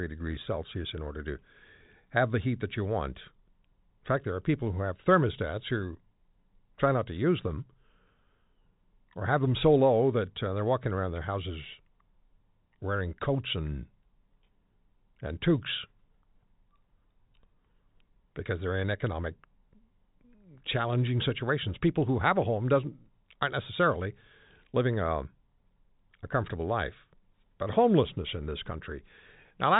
degrees Celsius in order to have the heat that you want. In fact, there are people who have thermostats who try not to use them or have them so low that uh, they're walking around their houses wearing coats and and toques because they're in economic challenging situations. People who have a home doesn't aren't necessarily living a, a comfortable life, but homelessness in this country. Now,